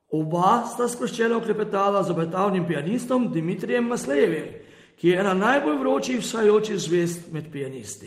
Oba sta sproščeno klepetala z obetavnim pianistom Dimitrijem Maslejevim, ki je ena najbolj vročih vzhajajočih zvezd med pianisti.